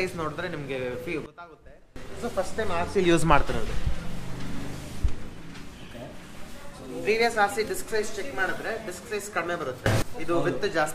size ನೋಡಿದ್ರೆ ನಿಮಗೆ ಫೀ ಗೊತ್ತಾಗುತ್ತೆ ಸೊ ಫಸ್ಟ್ ಟೈಮ್ ಆರ್ಸಿಲ್ ಯೂಸ್ ಮಾಡ್ತಿರೋದು previous R C disc size check ಮಾಡಿದ್ರೆ ಡಿಸ್ಕ್ ಸೈಸ್ ಕಡಿಮೆ ಬರುತ್ತೆ ಇದು ವಿತ್ ಜಾಸ್ತಿ